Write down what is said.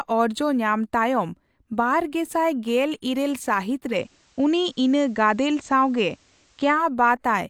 ᱚᱨᱡᱚᱧᱟᱢ ᱛᱟᱭᱚᱢ ᱵᱟᱨ ᱜᱮᱥᱟᱭ ᱜᱮᱞ ᱤᱨᱟᱹᱞ ᱥᱟᱹᱦᱤᱛ ᱨᱮ ᱩᱱᱤ ᱤᱱᱟᱹ ᱜᱟᱫᱮᱞ ᱥᱟᱣ ᱜᱮ 'ᱠᱮᱭᱟ ᱵᱟᱛ ᱟᱹᱭ'